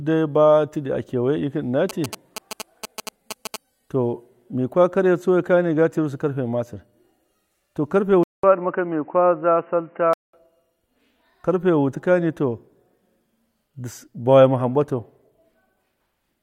dai ba tidi kewaye ina tii to mikwa karya tsuwa ga tsiru si karfe matsir to karfe wuti kadunai mika zasuta karfe wuti kani to ndi bwama hamba tai